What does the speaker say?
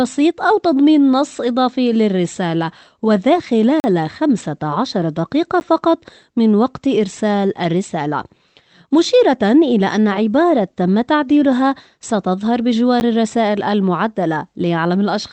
بسيط أو تضمين نص إضافي للرسالة وذلك خلال 15 دقيقة فقط من وقت إرسال الرسالة مشيرة إلى أن عبارة تم تعديلها ستظهر بجوار الرسائل المعدلة ليعلم الأشخاص